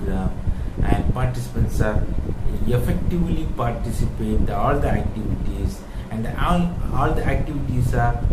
program and participants are effectively participate the, all the activities and the, all, all the activities are